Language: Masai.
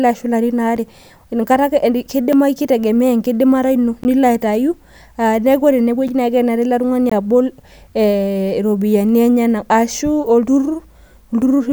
imiet ashu aare , kitegemea engata ino , ashu olturur